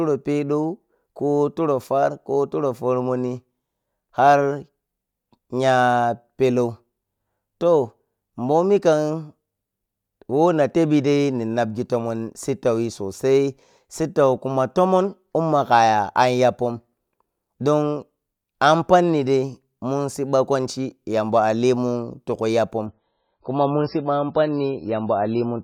turo peɗou, ko turo ʢar, ko turo ʢorimonni har nja palou toh, bomi kam, whe ni teppi dai ni napgi tomon sittauyi sosai, sittau kuma tomon in maka an yappon don anpanni mun sibba kwanchi yamba ah laymun tiku pappon kuma mun sibba an panni yamba ah laymun